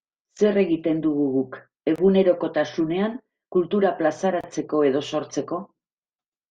Zer egiten dugu guk egunerokotasunean kultura plazaratzeko edo sortzeko?